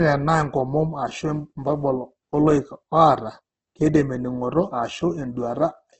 tenaa enkomom ashu emborbol ooloik oata, keidim ening'oto ashu enduata